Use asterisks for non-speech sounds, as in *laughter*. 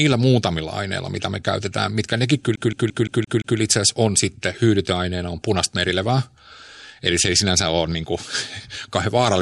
niillä muutamilla aineilla, mitä me käytetään, mitkä nekin kyllä itse asiassa on sitten hyydyteaineena, on punaista merilevää, Eli se ei sinänsä ole niinku kuin *laughs* kauhean vaarallinen